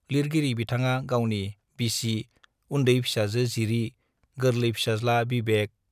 लिरगिरि बिथांआ गावनि बिसि उन्दै फिसाजो जिरि गोरलै फिसाज्ला बिबेकनि